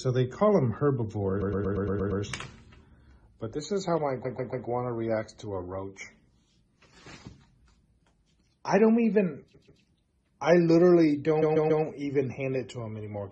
So they call them herbivores, but this is how my iguana reacts to a roach. I don't even, I literally don't even hand it to him anymore